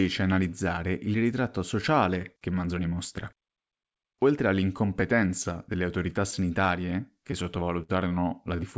analizzare il ritratto sociale che Manzoni mostra. Oltre all'incompetenza delle autorità sanitarie, che sottovalutarono la